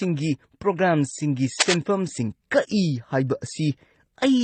ꯄ꯭ꯔꯣꯒ꯭ꯔꯥꯝꯁꯤꯡꯒꯤ ꯁꯦꯟꯐꯝꯁꯤꯡ ꯀꯛꯏ ꯍꯥꯏꯕ ꯑꯁꯤ ꯑꯩ